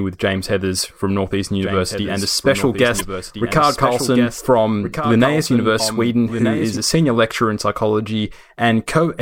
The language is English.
with James Heathers from Northeastern University and a special guest, Rickard Carlsson from Linnaeus University, Sweden, who is a senior lecturer in psychology and co